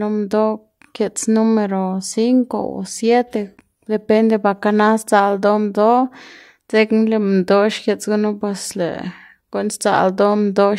lo minndoꞌ kiꞌts numero sinco o siete depende ba kanal sdzaꞌl ldoꞌ minndoꞌ, dzekna lëꞌ minndoꞌ xkiꞌts gunu pues lëꞌ guꞌn sdzaꞌl ldoꞌ minndoꞌ